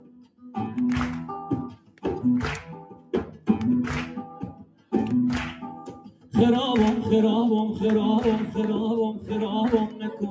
خرابم خرابم خرابم خرابم خرابم نکن